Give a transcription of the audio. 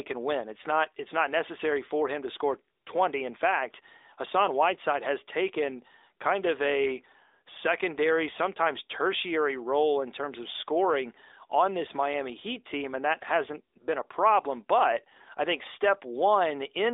can win. It's not it's not necessary for him to score 20. In fact, Hassan Whiteside has taken kind of a secondary, sometimes tertiary role in terms of scoring on this Miami Heat team, and that hasn't been a problem. But I think step one in